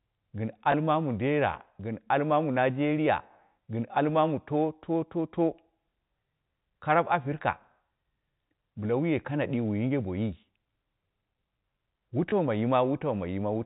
gɨn ali mamu dera gɨn ali mamu najeriya gɨn ali mamu to- to- to karap africa bɨla wuye kanadi wu yinge boiyi, wutaye ma yima, wutau ma yima, wutau